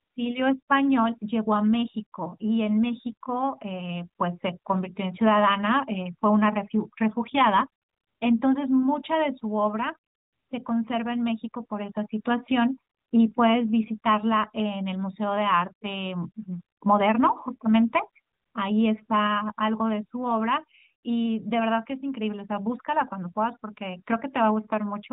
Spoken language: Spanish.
exilio español llegó a México y en México eh, pues se convirtió en ciudadana, eh, fue una refiu- refugiada. Entonces mucha de su obra se conserva en México por esa situación y puedes visitarla en el Museo de Arte mm, Moderno, justamente. Ahí está algo de su obra. Y de verdad que es increíble, o sea, búscala cuando puedas porque creo que te va a gustar mucho.